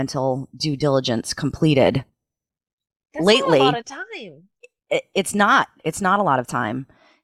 due diligence completed. That's Lately, a lot of time. It's not. It's not a lot of time.